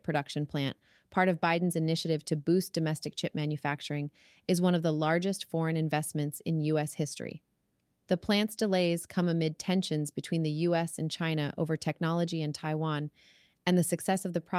production plant, part of Biden's initiative to boost domestic chip manufacturing, is one of the largest foreign investments in U.S. history. The plant's delays come amid tensions between the U.S. and China over technology in Taiwan, and the success of the